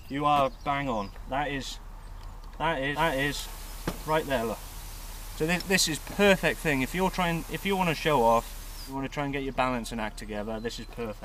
You are bang on. That is that is right there. Look. So this this is perfect thing. If you're trying, if you want to show off, and you want to try and get your balance and act together, this is perfect.